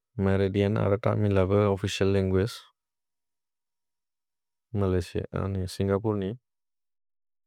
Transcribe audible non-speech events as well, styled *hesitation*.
मेरिदिअन् are Tamil official language. *hesitation* Singapore